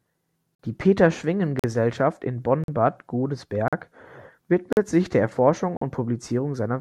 Die Peter-Schwingen-Gesellschaft in Bonn-Bad Godesberg widmet sich der Erforschung und Publizierung seiner